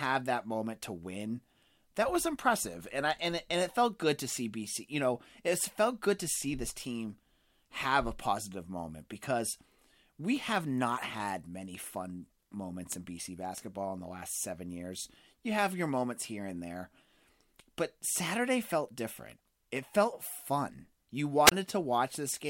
have that moment to win that was impressive and I and it, and it felt good to see BC you know it felt good to see this team have a positive moment because we have not had many fun moments in BC basketball in the last 7 years you have your moments here and there but Saturday felt different it felt fun you wanted to watch this